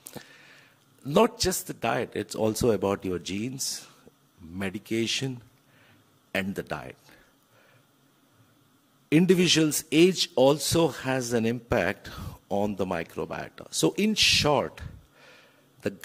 Not just the diet, it's also about your genes, medication, and the diet. Individuals' age also has an impact on the microbiota. So, in short, the